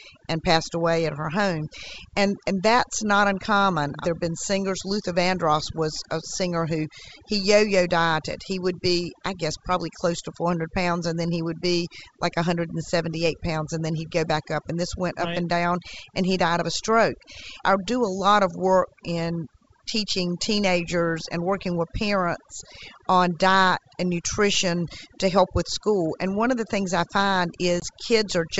and passed away at her home. And and that's not uncommon. There have been singers. Luther Vandross was a singer who he yo-yo dieted. He would be, I guess, probably close to 400 pounds, and then he would be like 178 pounds, and then he'd go back up. And this went up right. and down, and he died of a stroke. I do a lot of work in teaching teenagers and working with parents on diet and nutrition to help with school. And one of the things I find is kids are